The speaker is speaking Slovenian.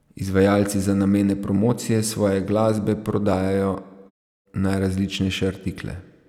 Izvajalci za namene promocije svoje glasbe prodajajo najrazličnejše artikle.